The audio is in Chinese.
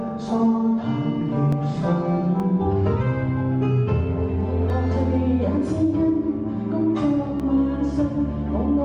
疏淡如水。也知工作万我